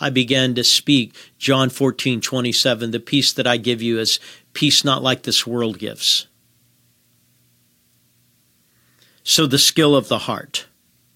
I began to speak John 14, 27. The peace that I give you is peace not like this world gives. So the skill of the heart.